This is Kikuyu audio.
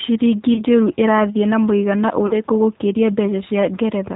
ciringi njũru ĩrathĩe na mũigana ũrikũ gũkĩria mbeca cia ngeretha